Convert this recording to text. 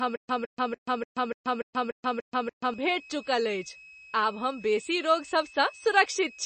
भेटि चुकल अछि। आब हम बेसी रोग सब सँ सुरक्षित